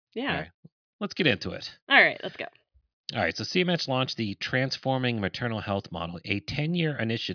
yeah. let's get into it. All right, let's go. All right, so CMS launched the Transforming Maternal Health Model, a 10 year initiative